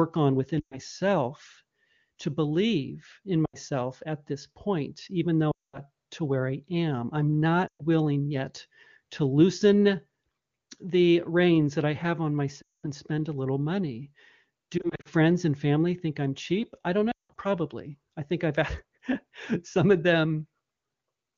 work on within myself to believe in myself at this point, even though to where I am. I'm not willing yet to loosen the reins that I have on myself and spend a little money. Do my friends and family think I'm cheap? I don't know, probably. I think I've had some of them